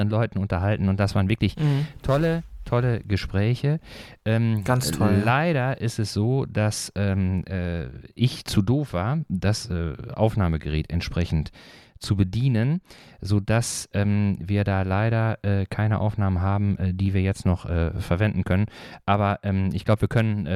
Leuten unterhalten und das waren wirklich mhm. tolle tolle Gespräche. Ähm, Ganz toll. Leider ist es so, dass ähm, äh, ich zu doof war, das äh, Aufnahmegerät entsprechend zu bedienen, sodass ähm, wir da leider äh, keine Aufnahmen haben, äh, die wir jetzt noch äh, verwenden können. Aber ähm, ich glaube, wir können